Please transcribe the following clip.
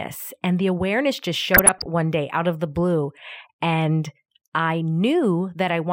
And the awareness just showed up one day out of the blue. And I knew that I